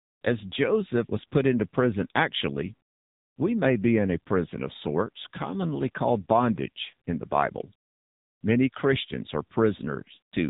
As Joseph was put into prison, actually, we may be in a prison of sorts, commonly called bondage in the Bible. Many Christians are prisoners to